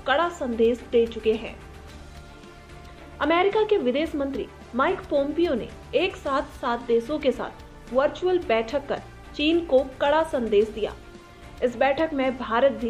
कड़ा संदेश दे चुके हैं अमेरिका के विदेश मंत्री माइक पोम्पियो ने एक साथ सात देशों के साथ वर्चुअल बैठक कर चीन को कड़ा संदेश दिया इस बैठक में भारत भी